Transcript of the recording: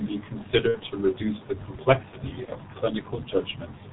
be considered to reduce the complexity of clinical judgements in